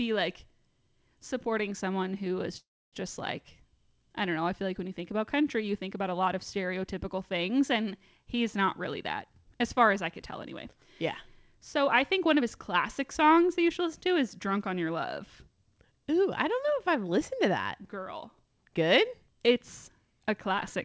be like supporting someone who is just like I don't know. I feel like when you think about country, you think about a lot of stereotypical things and he's not really that as far as I could tell anyway. Yeah. So I think one of his classic songs that you should listen to is Drunk on Your Love. Ooh, I don't know if I've listened to that. Girl. Good? It's a classic,